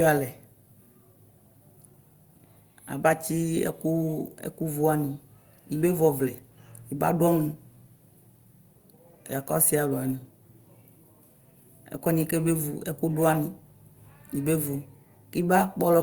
yɔ alɛ, abatsi ɛkʋ vʋ wani ibevʋ ɔvlɛ ibadʋ ɔni yaka ɔsiɛ ayalʋ wani ɛku wani kebevʋ ɛkʋdʋ wani ibevʋ iba kpɔlɔ